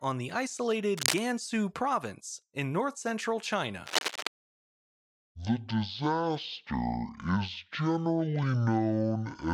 on the isolated Gansu province in north-central China. The disaster is generally known as